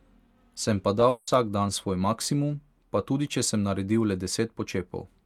Sem pa dal vsak dan svoj maksimum, pa tudi če sem naredil le deset počepov.